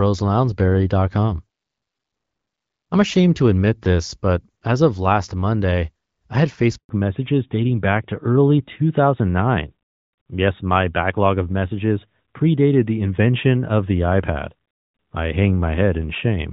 roselounsbury.com. I'm ashamed to admit this, but as of last Monday, I had Facebook messages dating back to early 2009. Yes, my backlog of messages predated the invention of the iPad. I hang my head in shame.